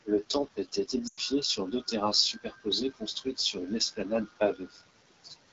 Le temple était édifié sur deux terrasses superposées construites sur une esplanade pavée.